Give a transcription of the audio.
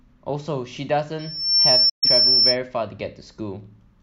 also she doesn't have travel very far to get to school